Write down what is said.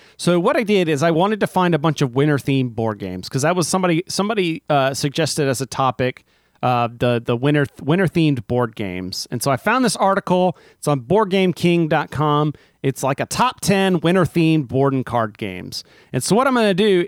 so what I did is I wanted to find a bunch of winter themed board games because that was somebody somebody uh, suggested as a topic uh, the the winter winter themed board games. And so I found this article. It's on BoardGameKing.com. It's like a top ten winter themed board and card games. And so what I'm going to do